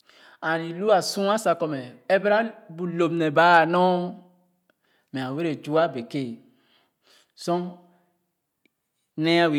and i lu a sua sa kɔ mɛ ɛrɛ bu lōp ne baa-nɔr mɛ a wɛrɛ zua bekè sor nee a wɛɛ